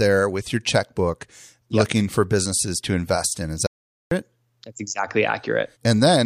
there with your checkbook yep. looking for businesses to invest in. Is that accurate? That's exactly accurate. And then